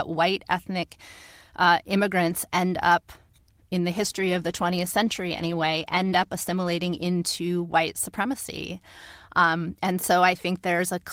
white ethnic uh, immigrants end up, in the history of the 20th century anyway, end up assimilating into white supremacy. Um, and so I think there's a